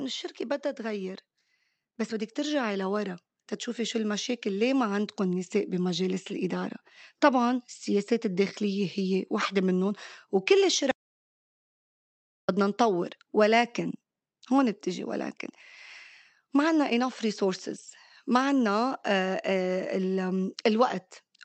انه الشركه بدها تغير بس بدك ترجعي لورا تتشوفي شو المشاكل ليه ما عندكم نساء بمجالس الإدارة طبعا السياسات الداخلية هي وحدة منهم وكل الشرك بدنا نطور ولكن هون بتجي ولكن ما عنا enough resources ما عنا آه، آه، الوقت